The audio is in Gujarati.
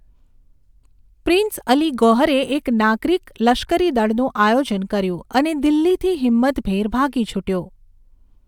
પ્રિન્સ અલી ગૌહરે એક નાગરિક લશ્કરી દળનું આયોજન કર્યું અને દિલ્હીથી હિંમતભેર ભાગી છૂટ્યો.